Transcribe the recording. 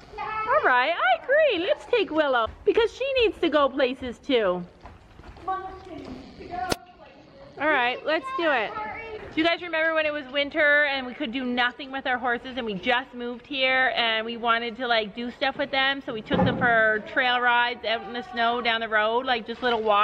right, I agree. Let's take Willow because she needs to go places too. All right, let's do it. Do you guys remember when it was winter and we could do nothing with our horses and we just moved here and we wanted to like do stuff with them so we took them for trail rides out in the snow down the road, like just little walks.